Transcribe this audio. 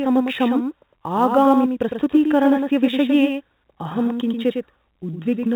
समक्षम् आगामिप्रस्तुतीकरणस्य विषये अहं किञ्चिद्